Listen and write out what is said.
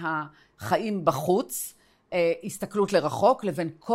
מהחיים בחוץ, אה, הסתכלות לרחוק, לבין כל